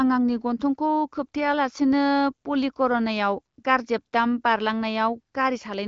आं आंनि गन्थंखौ खोबथेयालासिनो पाल्लीकरनईआव गार्बेज डाम्प बारलांनायाव गारि सालायनो